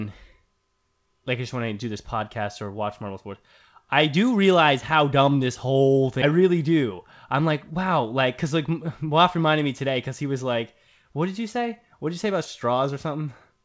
like I just want to do this podcast or watch Marble Sports, I do realize how dumb this whole thing really do. I'm like, wow, like, cause like Waff reminded me today, cause he was like, what did you say? What did you say about straws or something?